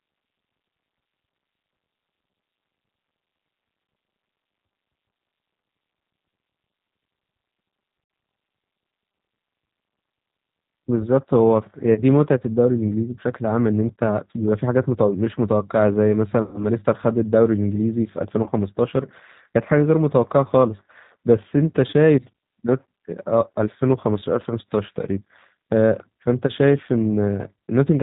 بالظبط هو ف- هي دي متعة الدوري الإنجليزي بشكل عام إن أنت في- بيبقى في حاجات متو... مش متوقعة زي مثلا لما ليستر خد الدوري الإنجليزي في 2015 كانت حاجة غير متوقعة خالص بس أنت شايف نوت... آه، 2015 2016 تقريبا آه، فأنت شايف إن آه، نوتنجهام